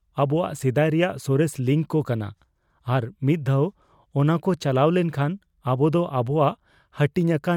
ᱟᱵᱚᱣᱟᱜ ᱥᱮᱫᱟᱭ ᱨᱮᱭᱟᱜ ᱥᱚᱨᱮᱥ ᱞᱤᱝᱠ ᱠᱚ ᱠᱟᱱᱟ, ᱟᱨ ᱢᱤᱫ ᱫᱷᱟᱣ ᱚᱱᱟᱠᱚ ᱪᱟᱞᱟᱣ ᱞᱮᱱᱠᱷᱟᱱ, ᱟᱵᱚ ᱫᱚ ᱟᱵᱚᱣᱟᱜ ᱦᱟᱹᱴᱤᱧ ᱟᱠᱟᱱ